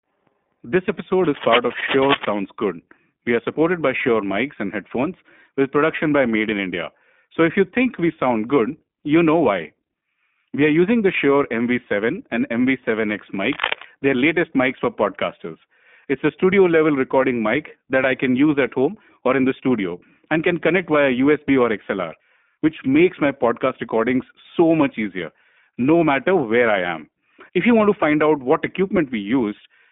This episode is part of Sure Sounds Good. We are supported by Sure mics and headphones with production by Made in India. So if you think we sound good, you know why. We are using the Shure MV7 and MV7X mics, their latest mics for podcasters. It's a studio level recording mic that I can use at home or in the studio and can connect via USB or XLR, which makes my podcast recordings so much easier, no matter where I am. If you want to find out what equipment we used,